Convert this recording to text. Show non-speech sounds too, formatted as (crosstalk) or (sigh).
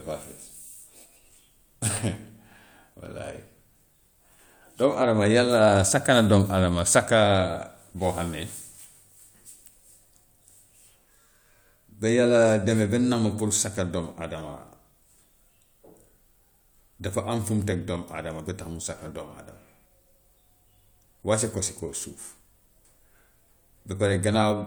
dafaa fees (laughs) wallaay. Doomu adama yàlla sakka na doomu adama sakka boo xam ne, (noise) ba yàlla demee ba namm pour sakka doomu adama (noise) dafa am fu mu teg doomu adama ba tax mu sakk doomu adama wàcce ko si kaw suuf, ba pare gannaaw